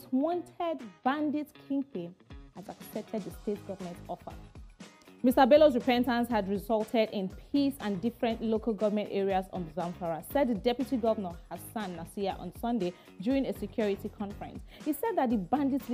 wanted bandit kingpin has accepted the state government's offer. Mr. Bello's repentance had resulted in peace and different local government areas on Zamfara, said the Deputy Governor Hassan Nasir on Sunday during a security conference. He said that the bandit